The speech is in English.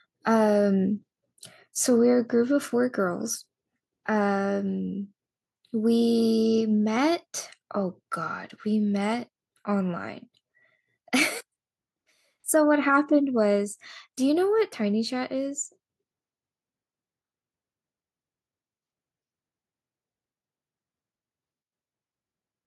Um, so we're a group of four girls. Um, we met, oh God, we met online. So what happened was, do you know what Tiny Chat is?